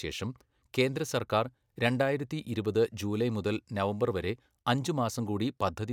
കേന്ദ്രസർക്കാർ രണ്ടായിരത്തി ഇരുപത് ജൂലൈ മുതൽ നവംബർ വരെ അഞ്ച് മാസംകൂടി പദ്ധതി